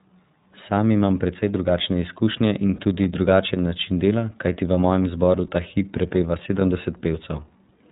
Sam imam precej drugačne izkušnje in tudi drugačen način dela, kajti v mojem zboru ta hip prepeva sedemdeset pevcev.